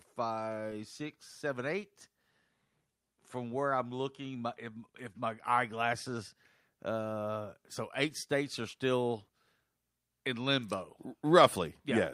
five, six, seven, eight. From where I'm looking, my, if, if my eyeglasses, uh, so eight states are still in limbo. Roughly, yeah.